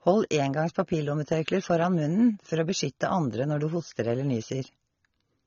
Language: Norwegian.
Hold engangs papirlommetørklær foran munnen for å beskytte andre når du hoster eller nyser.